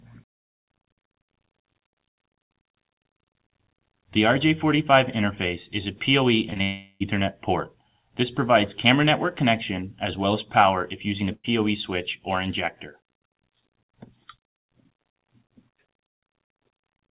The RJ45 interface is a PoE-enabled Ethernet port. This provides camera network connection as well as power if using a PoE switch or injector.